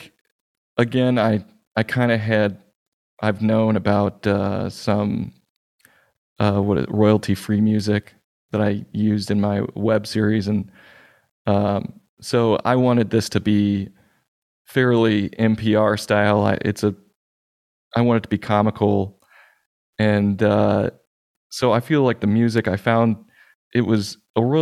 again, I I kind of had I've known about uh, some uh, what royalty free music that I used in my web series and. Um, so I wanted this to be fairly NPR style. I, it's a, I want it to be comical, and uh, so I feel like the music I found it was a royalty